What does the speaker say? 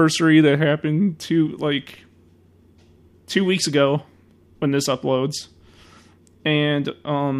anniversary that happened to like two weeks ago when this uploads, and um,